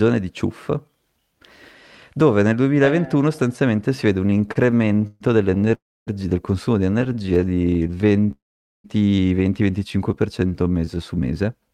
regione di Ciuf, dove nel 2021 sostanzialmente si vede un incremento del consumo di energia di 20-25% mese su mese,